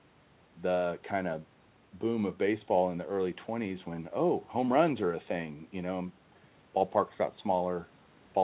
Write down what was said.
the kind of boom of baseball in the early 20s when, oh, home runs are a thing, you know, ballparks got smaller,